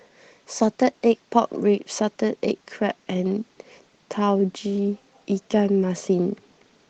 Salted Egg Pork Ribs Salted Egg Crab and Tauge Ikan Masin